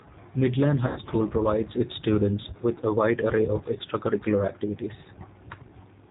Midland High School provides its students with a wide array of extracurricular activities.